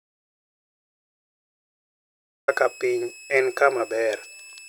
kaka piny en kama ber.